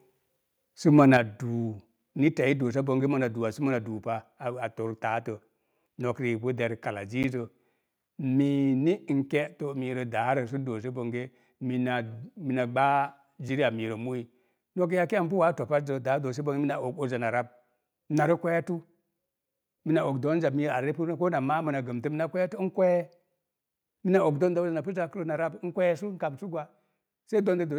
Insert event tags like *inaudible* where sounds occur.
sə mona duu, nita i doosa bonge mona duuat, si mona duu pa, a a torək taatə. Nok riik npu derək *unintelligible* ziiza, mii ni nke’ to’ miiro daarə si doose bonge, mina mina gbaa ziri a miirə mu'ui. Nok *unintelligible* npu wa topaz zə, daa doose bonge mina og uza na rab, mina re kweetu. Mina og doonza a miiro arepuz ko na maamə na gəmtə, mina kwetu, n kwee. Mina og donda uza napu zakrə na rab, n. kweesu n kamsu gwa, sai donda doose